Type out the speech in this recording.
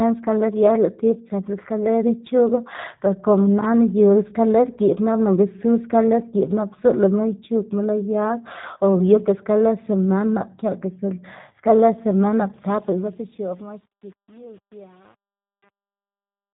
zën skaler yag lëꞌ stib tsëp lo skaler ic̲h̲ugu be como nana yu skaler giꞌb nap nonga zu skaler giꞌb nap zulama ic̲h̲ugma lo yag o yuka skaler semënd nap këka skaler semënd nap tsëpma ga dzix̱oꞌbma axta gik yu gia o tsëpgama bela